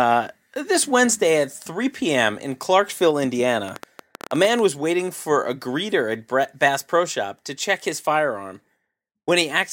Uh, this Wednesday at 3 p.m. in Clarksville, Indiana, a man was waiting for a greeter at Bass Pro Shop to check his firearm when he